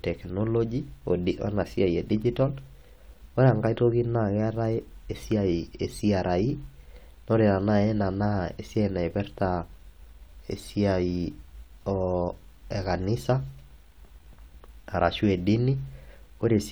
otechnology odi wenasiai edigital , ore enkae toki naa keetae esiai ecre naa ore tenakata ina naa esiai naipirta esiai ooekanisa arashu edini . Ore